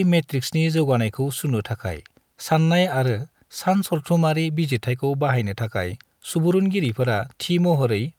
मेट्रिक्सनि जौगानायखौ सुनो थाखाय साननाय आरो सानसरथुमारि बिजिरथाइखौ बाहायनो थाखाय सुबुरुनगिरिफोरा थि महरै